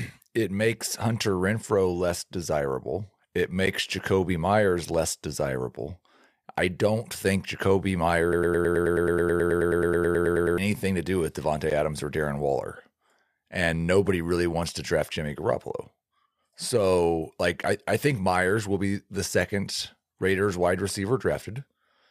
it makes Hunter Renfro less desirable. It makes Jacoby Myers less desirable. I don't think Jacoby Myers anything to do with Davante Adams or Darren Waller, and nobody really wants to draft Jimmy Garoppolo. So, like, I, I think Meyers will be the second Raiders wide receiver drafted,